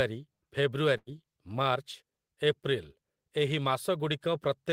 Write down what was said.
ଫେବୃୟାରୀ, March, April ଏହି ମାସଗୁଡ଼ିକ ପ୍ରତ୍ୟେକ